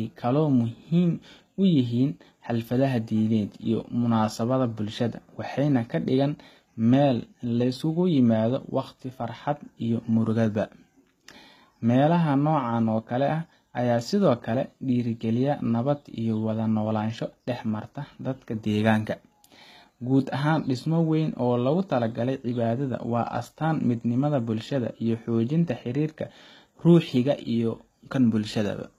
kaloo muhiim u yihiin xafladaha diimeed iyo munaasabadaha bulshada, waxayna ka dhigaan meel lay isugu yimaado waqtiga farxadda iyo murugada. Meelaha noocan ah ayaa sidoo kale dhiirrigeliya nabad iyo wada noolaansho dhex marta dadka deegaanka. Guud ahaan, dhismo weyn oo loogu talagalay cibaadada waa astaanta midnimada bulshada, iyo xoojinta xiriirka ruuxiga ah iyo kan bulsho ba.